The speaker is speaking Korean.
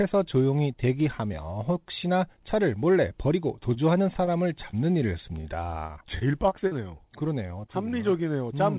조용히 대기하며 혹시나 차를 몰래 버리고 도주하는 사람을 잡는 일을 했습니다. 제일 빡세네요. 그러네요. 합리적이네요. 음.